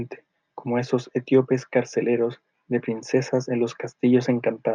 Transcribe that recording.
como esos etíopes carceleros de princesas en los castillos encantados.